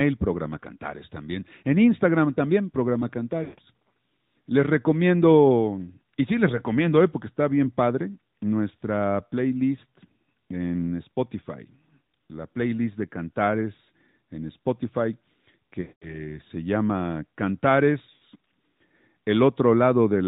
programa Cantares también. En Instagram también, programa Cantares. Les recomiendo, y sí les recomiendo, eh, porque está bien padre, nuestra playlist en Spotify la playlist de cantares en Spotify que se llama Cantares, el otro lado de